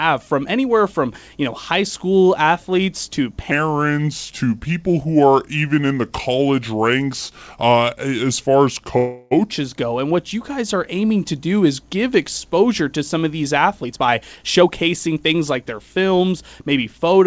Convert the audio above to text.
have from anywhere from you know high school athletes to parents to people who are even in the college ranks uh, as far as coaches go. And what you guys are aiming to do is give exposure to some of these athletes by showcasing things like their films, maybe photos